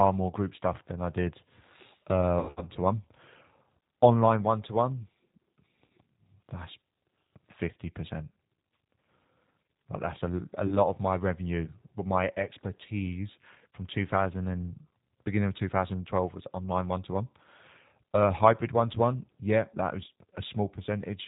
more group stuff than I did one to one. Online one to one, that's 50%. Like that's a, a lot of my revenue, but my expertise from 2000 and beginning of 2012 was online one to one. a hybrid one to one, yeah, that was a small percentage,